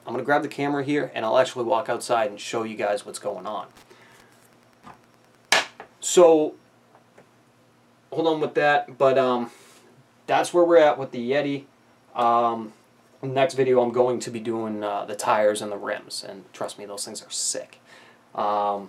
I'm going to grab the camera here, and I'll actually walk outside and show you guys what's going on. So, hold on with that, but... Um, that's where we're at with the Yeti. Um, next video I'm going to be doing uh, the tires and the rims and trust me those things are sick. Um,